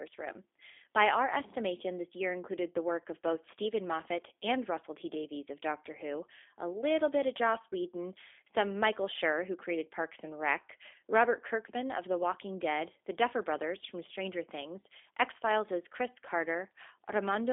Room? By our estimation, this year included the work of both Steven Moffat and Russell T Davies of Doctor Who, a little bit of Joss Whedon, some Michael Schur, who created Parks and Rec, Robert Kirkman of The Walking Dead, the Duffer Brothers from Stranger Things, X Files' Chris Carter, Armando